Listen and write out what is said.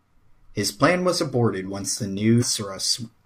His plan was aborted once the news Caseros